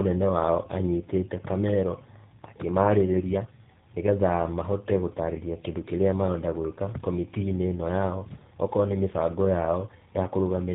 mũnene wao anyitĩte kamero, akĩmarĩrĩria, nĩgetha mahote gũtarĩria kĩndũ kĩrĩa marenda gũĩka, komitii-inĩ ĩno yao. Okorũo nĩ mĩbango yao, ya kũrũgamĩrĩra